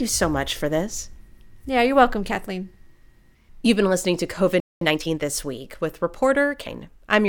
you so much for this. Yeah, you're welcome, Kathleen. You've been listening to COVID 19 This Week with reporter Kerry Klein. I'm